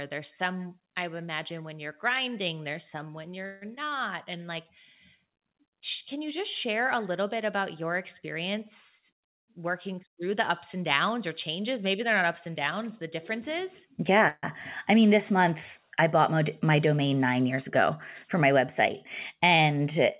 There's some I would imagine when you're grinding, there's some when you're not and like can you just share a little bit about your experience working through the ups and downs or changes? Maybe they're not ups and downs, the differences? Yeah. I mean, this month I bought my, my domain nine years ago for my website, and uh,